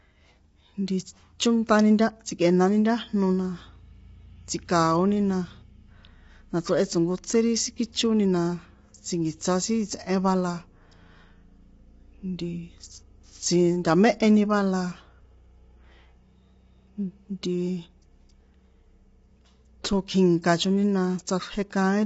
ntii, ts chónṭani nta tsi̱kꞌe̱nani ntájno na, tsi̱ka̱oni na, nachrehe tso̱nkotsé ri sín kíchoni na tsjinki̱tsa sin itsꞌen va la- a, ntii, ts tsi̱nta̱méheni va la, ntiiii, tso̱kji̱nka̱ choni na tsꞌaxrje kaín